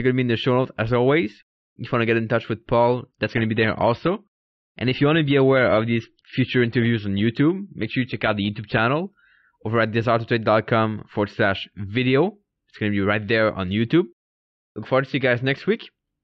are going to be in the show notes as always. If you want to get in touch with Paul, that's going to be there also. And if you want to be aware of these future interviews on YouTube, make sure you check out the YouTube channel over at desiretotrade.com forward slash video. It's going to be right there on YouTube. Look forward to see you guys next week